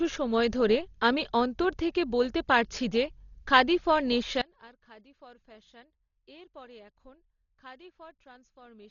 সময় ধরে, আমি অন্তর থেকে বলতে পারছি যে, খাদি ফর নেশন আর খাদি ফর ফ্যাশনের পরে এখন, খাদি ফর ট্র্যান্সফর্মেশন,